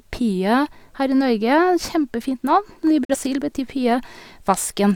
Pia, her i Norge, kjempefint navn, men i Brasil betyr pia vasken.